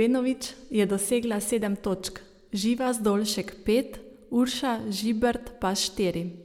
Ljubenović je dosegla sedem točk, Živa Zdolšek pet, Urša Žibert pa štiri.